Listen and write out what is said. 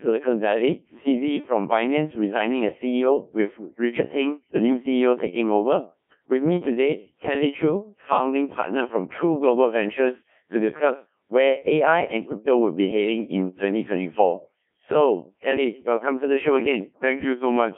Silicon Valley, CZ from Binance resigning as CEO, with Richard Teng, the new CEO, taking over. With me today, Kelly Choo, founding partner from True Global Ventures, to discuss where AI and crypto will be heading in 2024. So, Kelly, welcome to the show again. Thank you so much,